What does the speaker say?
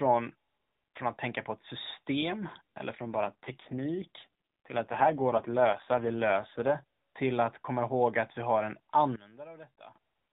från, från att tänka på ett system eller från bara teknik till att det här går att lösa, vi löser det, till att komma ihåg att vi har en användare av detta.